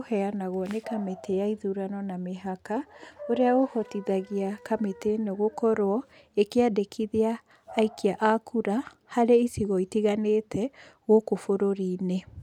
ũheanagwo nĩ kamĩtĩ ya ithurano na mĩhaka , ũrĩa ũhotithagia kamĩtĩ ĩno gũkorwo ĩkĩandĩkithia aikia a kura harĩ icigo itiganĩte gũkũ bũrũri-inĩ .